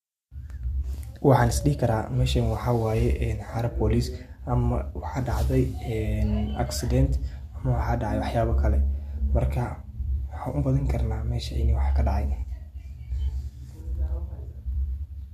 Waxan is dhihi karaa meshan waxawaye xara bolis ama waxa dhacday een accident ama waxa dhacay wax yabo kale marka waxan ubadin karna mesha in wax kadhacay